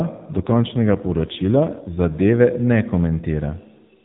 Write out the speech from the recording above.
do končnega poročila zadeve ne komentira.